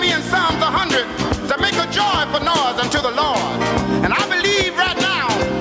me in Psalms 100 to make a joyful noise unto the Lord.